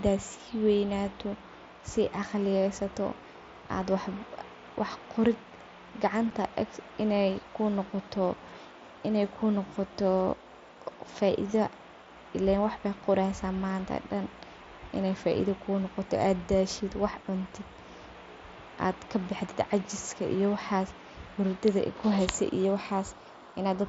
sii weynayo ad wax qorid gacanta in ey kunoqoto faido ilen waxbad qoreysa mante daan oo cajiska iyo hurdada kabxdo oo macalinka